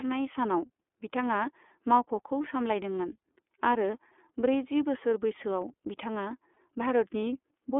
बुथारनाय सानाव बिथाङा मावख'खौ सामलायदोंमोन आरो ब्रैजि बोसोर बैसोआव बिथाङा भारतनि